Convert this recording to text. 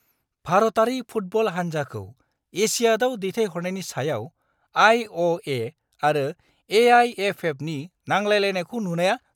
भारतारि फुटबल हान्जाखौ एशियाडआव दैथायहरनायनि सायाव आइ. अ. ए. आरो ए. आइ. एफ. एफ. नि नांलायलायनायखौ नुनाया